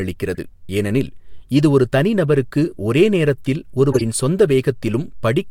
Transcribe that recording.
பயனளிக்கிறது ஏனெனில் இது ஒரு தனிநபருக்கு ஒரே நேரத்தில் ஒருவரின் சொந்த வேகத்திலும்